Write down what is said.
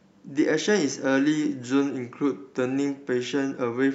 did action is early June include turning patient away